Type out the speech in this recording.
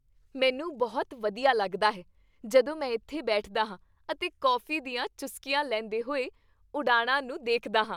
ਮੈਨੂੰ ਬਹੁਤ ਵਧੀਆ ਲੱਗਦਾ ਹੈ ਜਦੋਂ ਮੈਂ ਇੱਥੇ ਬੈਠਦਾ ਹਾਂ ਅਤੇ ਕੌਫੀ ਦੀਆਂ ਚੁਸਕੀਆਂ ਲੈਂਦੇ ਹੋਏ ਉਡਾਣਾਂ ਨੂੰ ਦੇਖਦਾ ਹਾਂ।